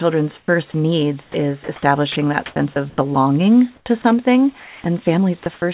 children's first needs is establishing that sense of belonging to something, and family's the